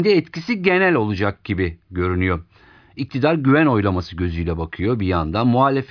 etkisi genel olacak gibi görünüyor. İktidar güven oylaması gözüyle bakıyor bir yandan. Muhalefetse